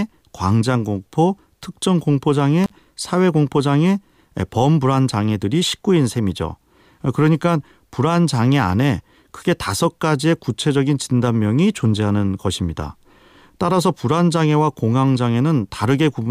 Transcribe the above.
광장 공포, 특정 공포 장애, 사회 공포 장애, 범불안 장애들이 식구인 셈이죠. 어, 그러니까 불안 장애 안에 크게 다섯 가지의 구체적인 진단명이 존재하는 것입니다. 따라서 불안 장애와 공황 장애는 다르게 구분할